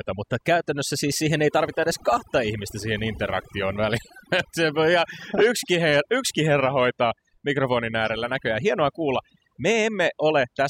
mutta käytännössä siis siihen ei tarvita edes kahta ihmistä siihen interaktioon välillä. Se voi ihan yksikin, her- yksikin herra hoitaa mikrofonin äärellä näköjään. Hienoa kuulla. Me emme ole